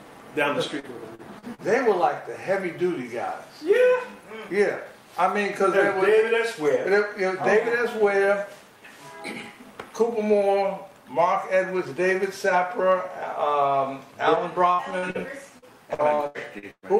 Down the street where we live. They were like the heavy duty guys. Yeah. Yeah. I mean, because they were. David S. Webb. you know, David S. Webb, Cooper Moore, Mark Edwards, David Sapra, um, Alan Brockman. Uh, Christie. Who?